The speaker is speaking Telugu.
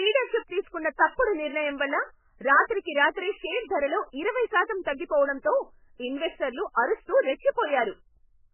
లీడర్షిప్ తీస్కున్న తప్పుడు నిర్ణయం వల్ల రాత్రికి రాత్రే షేర్ ధరలో ఇరవై శాతం తగ్గిపోవడంతో ఇన్వెస్టర్లు అరుస్తూ రెచ్చిపోయారు.